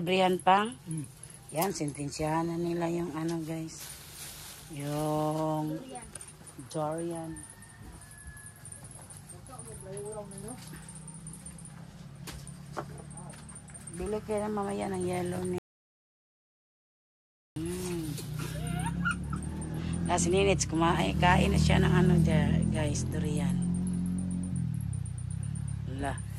gabrihan pang. Hmm. Yan, sentensyahan na nila yung ano guys. Yung Dorian. Bili kayo na mamaya ng yellow nets. Mm. Last minutes, kumain, kain na siya ng ano dyan, guys, durian. Lah.